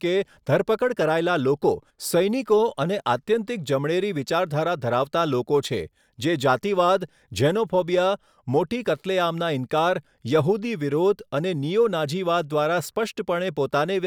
કે ધરપકડ કરાયેલા લોકો 'સૈનિકો અને આત્યંતિક જમણેરી વિચારધારા ધરાવતાં લોકો છે જે જાતિવાદ, ઝેનોફોબિયા, મોટી કત્લેઆમના ઇનકાર, યહૂદી વિરોધ અને નિયો નાઝીવાદ દ્વારા સ્પષ્ટપણે પોતાને